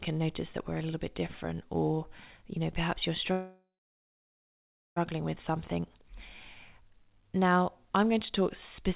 can notice that we're a little bit different or you know perhaps you're struggling with something now i'm going to talk specifically